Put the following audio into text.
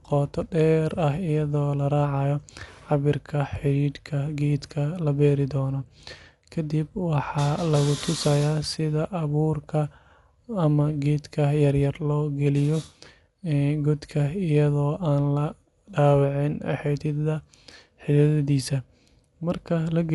qoto dheer ah iyadoo la raacayo cabbirka xididka geedka la beeri doono. Ka dib waxaa lagu tusayaa sida abuurka ama geedka yaryar loo geliyo godka iyadoo aan la dhaawicin xididdadiisa. Marka la